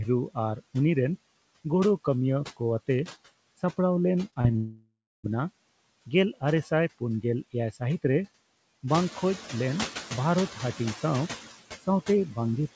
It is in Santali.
ᱱᱮᱦᱮᱨᱩ ᱟᱨ ᱩᱱᱤᱨᱮᱱ ᱜᱚᱲᱚ ᱠᱟᱹᱢᱤᱭᱟᱹᱠᱚᱣᱟᱛᱮ ᱥᱟᱯᱲᱟᱣ ᱞᱮᱱ ᱟᱭᱢᱟ ᱵᱷᱟᱵᱽᱱᱟ ᱜᱮᱞ ᱟᱨᱮᱥᱟᱭ ᱯᱩᱱᱜᱮᱞ ᱮᱭᱟᱭ ᱥᱟᱹᱦᱤᱛ ᱨᱮ ᱵᱟᱝ ᱠᱷᱚᱡᱽᱞᱮᱱ ᱵᱷᱟᱨᱚᱛ ᱦᱟᱹᱴᱤᱧ ᱥᱟᱣ ᱥᱟᱣᱛᱮ ᱵᱟᱝ ᱜᱮ